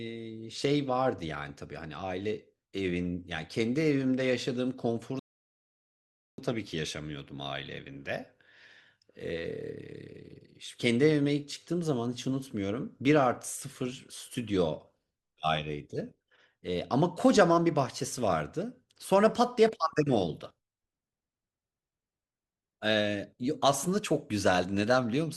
eee, şey vardı yani tabii hani aile evin yani kendi evimde yaşadığım konforu tabii ki yaşamıyordum aile evinde. Eee, işte kendi evime ilk çıktığım zaman hiç unutmuyorum. bir artı sıfır stüdyo daireydi. Eee, ama kocaman bir bahçesi vardı. Sonra pat diye pandemi oldu. Ee, yo- aslında çok güzeldi. Neden biliyor